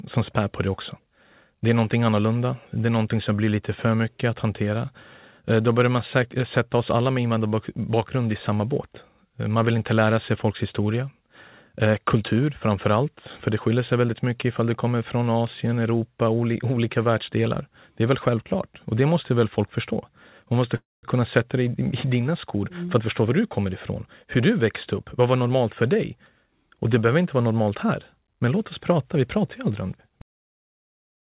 som spär på det också det är någonting annorlunda. Det är någonting som blir lite för mycket att hantera. Eh, då börjar man eh, sätta oss alla med invandrarbakgrund i samma båt. Eh, man vill inte lära sig folks historia, kultur framför allt, för det skiljer sig väldigt mycket ifall du kommer från Asien, Europa, olika världsdelar. Det är väl självklart och det måste väl folk förstå. Man måste kunna sätta dig i dina skor mm. för att förstå var du kommer ifrån, hur du växte upp, vad var normalt för dig? Och det behöver inte vara normalt här. Men låt oss prata, vi pratar ju aldrig om det. Vi